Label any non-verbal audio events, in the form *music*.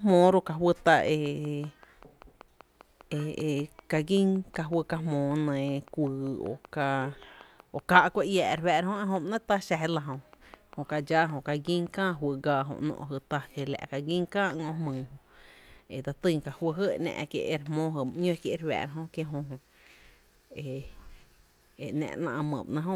jmóó ka juý ta e *hesitation* e e ka gín ka juý ka jmóó kuyy ka o káá’ kuⱥ iää’ re fⱥ’ra jö ejö ba ‘néé’ ta xa je lⱥ jö jö ka dxáá jö ka gín kää juyy gaa jö¿ ‘nó’ jy ta, kiela’ jö ka gín kä ‘ngö’ jmyy e dse týn fý jy e ‘ná’ kié’ e re jmóó jy my ‘ñó kié’ re fⱥⱥ’ra jö kie’ jö jö e ‘ná’ re ‘ná’ my ba ‘né jö